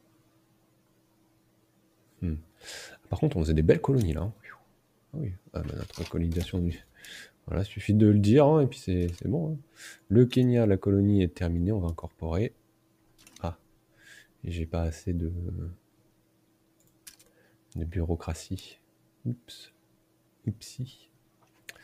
Hmm. Par contre, on faisait des belles colonies là. Hein. Ah oui, ah, ah notre colonisation du... Voilà, suffit de le dire, hein, et puis c'est bon. Hein. Le Kenya, la colonie est terminée, on va incorporer. Ah, j'ai pas assez de, de bureaucratie. Oups, oupsie.